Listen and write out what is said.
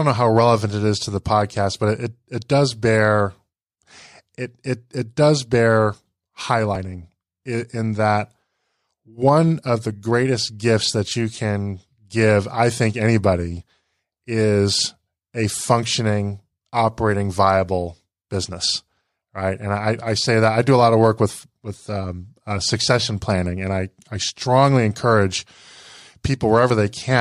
don't know how relevant it is to the podcast but it it does bear it it it does bear highlighting in, in that one of the greatest gifts that you can give i think anybody is a functioning operating viable business right and i i say that i do a lot of work with with um, uh, succession planning and i i strongly encourage people wherever they can,